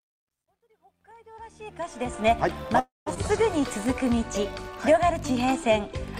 であります、はい、本当に北海道らしい歌詞ですね、はい、まずくださいすぐに続く道広がる地平線、はい